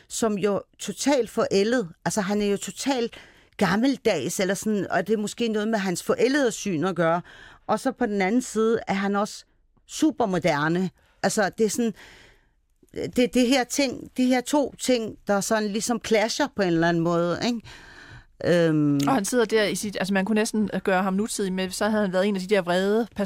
som jo totalt forældet. Altså han er jo totalt gammeldags, eller sådan, og det er måske noget med hans forældede syn at gøre. Og så på den anden side er han også supermoderne. Altså det er sådan, det, det her ting, de her to ting, der sådan ligesom clasher på en eller anden måde, ikke? Øhm. Og han sidder der i sit, altså man kunne næsten gøre ham nutidig med, så havde han været en af de der vrede